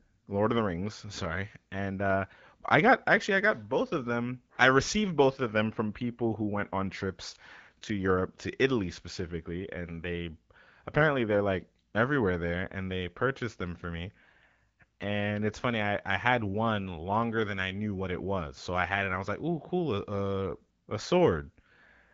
Lord of the Rings, sorry, and uh, I got actually I got both of them. I received both of them from people who went on trips to Europe, to Italy specifically, and they apparently they're like everywhere there and they purchased them for me. And it's funny, I, I had one longer than I knew what it was. So I had it, I was like, ooh, cool, a, a, a sword.